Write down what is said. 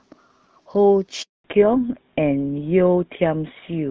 Ho Chee Kong and Yeo Tiam Siew